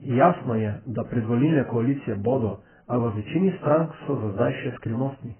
Jasno je, da predvolilne koalicije bodo, a v večini strank so za zdaj še skrivnostni.